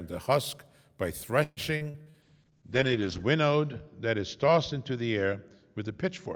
from the husk by threshing then it is winnowed, that is tossed into the air with a pitchfork,